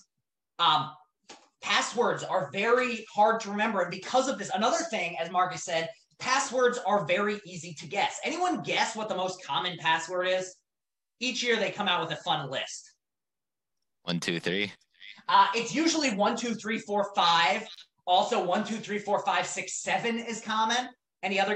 um, passwords are very hard to remember. And because of this, another thing, as Marcus said, passwords are very easy to guess. Anyone guess what the most common password is? Each year they come out with a fun list. One, two, three. Uh, it's usually one, two, three, four, five. Also, one, two, three, four, five, six, seven is common. Any other